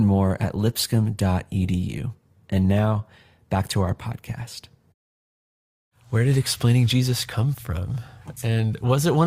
more at lipscomb.edu. And now, back to our podcast. Where did explaining Jesus come from? And was it one